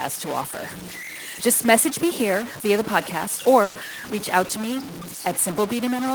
has to offer. Just message me here via the podcast or reach out to me at simplebeautyminerals.com